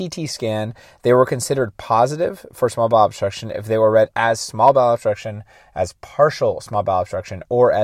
CT scan, they were considered positive for small bowel obstruction if they were read as small bowel obstruction, as partial small bowel obstruction, or as